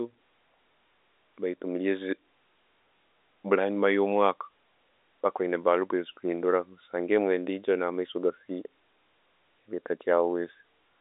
baitu mulyezo, buli'hanjuma yo'mwaka, mpaka oyina bulb zo kuyinduramu. Nsangire endi'egyo na maiso gafiire, mbaire ntachaweza.